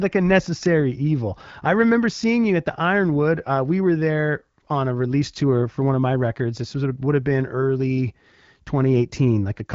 like a necessary evil. I remember seeing you at the Ironwood. Uh, we were there on a release tour for one of my records. This was would have been early 2018, like a